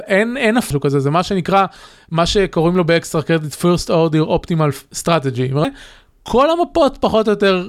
אין, אין משהו כזה, זה מה שנקרא, מה שקוראים לו באקסטרה קרדיט, פירסט אורדיר אופטימל סטרטג'י. ברגע כל המפות פחות או יותר